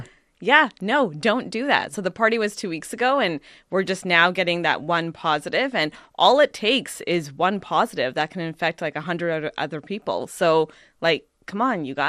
Yeah, no, don't do that. So the party was two weeks ago, and we're just now getting that one positive, and all it takes is one positive that can infect like a hundred other people. So like, come on, you